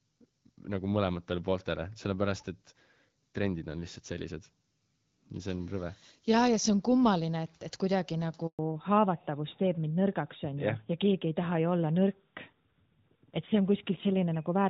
nagu mõlematele pooltele, sellepärast et trendid on lihtsalt sellised ja see on rõve. ja, ja see on kummaline, et, et kuidagi nagu haavatavus teeb mind nõrgaks, on ju, ja keegi ei taha ju olla nõrk et see on kuskilt selline nagu